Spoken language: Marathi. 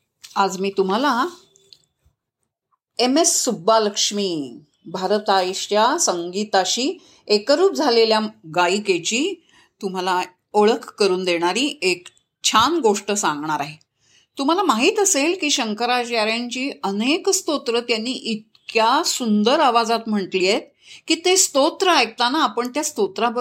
आज मी तुम्हाला एम एस सुब्बालक्ष्मी भारताईच्या संगीताशी एकरूप झालेल्या गायिकेची तुम्हाला ओळख करून देणारी एक छान गोष्ट सांगणार आहे तुम्हाला माहीत असेल की शंकराचार्यांची अनेक स्तोत्र त्यांनी इतक्या सुंदर आवाजात म्हटली आहेत की ते स्तोत्र ऐकताना आपण त्या स्तोत्राबरोबर